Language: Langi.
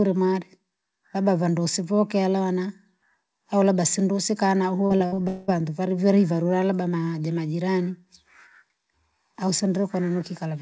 limare, labda vandu sivokerawana au labda sindosikana na uhara ubava vandu vali valivarura labda ma- jimajirani,, au sindro na mukikala